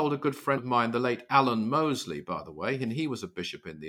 told a good friend of mine, the late Alan Mosley, by the way, and he was a bishop in the